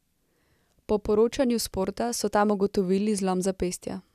Po poročanju Sporta so tam ugotovili zlom zapestja.